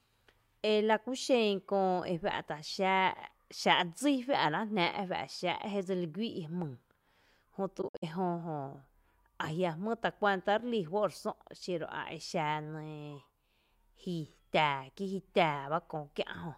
Ela kú xen köö ejuⱥ’ ta xaa’ xáa’ dsí juⱥⱥ’ ráa’ jná’ e jua’ xáa’ jé dseli guíi’ jmyy jötu ejö jö ajia’ jmýy tacuanta relí juó’ re sö’ xiro a exa nee ji tⱥⱥ, kí ji tⱥⱥ ba kö kiá’ ejö